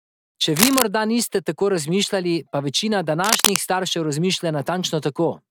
Če vi morda niste tako razmišljali, pa večina današnjih staršev razmišlja natančno tako.